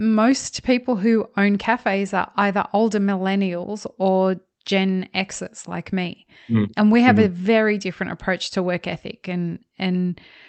most people who own cafes are either older millennials or Gen Xers like me. Mm. And we have mm-hmm. a very different approach to work ethic and and